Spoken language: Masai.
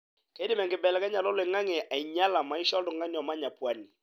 keidim enkibelekenyata oloingange ainyiala maisha oltungana omanya pwani.